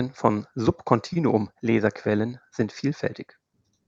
von Superkontinuum-Laserquellen sind vielfältig.